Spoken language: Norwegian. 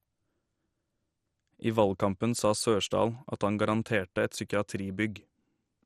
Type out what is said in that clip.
I valgkampen sa Sørsdahl at han garanterte et psykiatribygg.